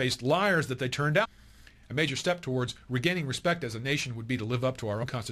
liars that they turned out A major step towards regaining respect as a nation would be to live up to our